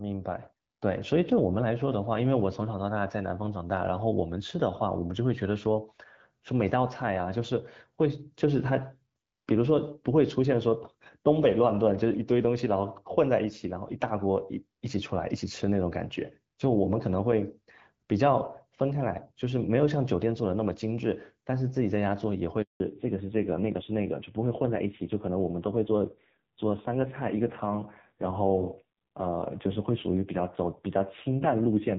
明白，对，所以对我们来说的话，因为我从小到大在南方长大，然后我们吃的话，我们就会觉得说，说每道菜啊，就是会，就是它，比如说不会出现说东北乱炖，就是一堆东西然后混在一起，然后一大锅一一起出来一起吃那种感觉。就我们可能会比较分开来，就是没有像酒店做的那么精致，但是自己在家做也会是这个是这个，那个是那个，就不会混在一起。就可能我们都会做做三个菜一个汤，然后呃，就是会属于比较走比较清淡路线